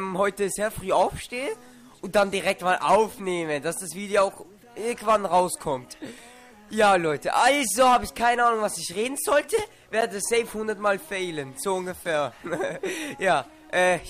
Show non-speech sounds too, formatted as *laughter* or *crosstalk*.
heute sehr früh aufstehe und dann direkt mal aufnehme, dass das Video auch irgendwann rauskommt. Ja, Leute, also habe ich keine Ahnung, was ich reden sollte. Werde safe 100 Mal failen, so ungefähr. *laughs* ja, äh,